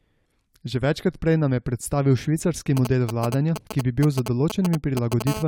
Že večkrat prej nam je predstavil švicarski model vladanja, ki bi bil z določenimi prilagoditvami